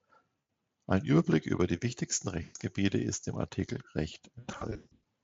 Ein Überblick über die wichtigsten Rechtsgebiete ist im Artikel "Recht" enthalten.